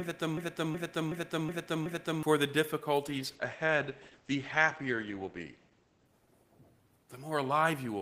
that the more for the difficulties ahead, the happier you will be, the more alive you will